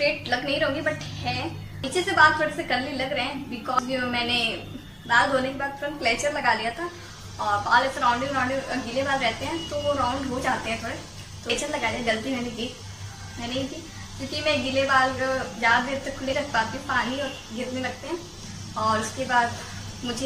straight लग नहीं रहोगे बट है नीचे से बाल थोड़े से करली लग रहे हैं बिकॉज मैंने बाल धोने के बाद फिर क्लेचर लगा लिया था और बाल ऐसे राउंडिंग राउंडिंग गीले बाल रहते हैं तो वो राउंड हो जाते हैं थोड़े तो क्लेचर लगा लिया गलती मैंने की मैंने की क्योंकि मैं गीले बाल ज़्यादा देर तक खुले रख पाती पानी और गिरने लगते हैं और उसके बाद मुझे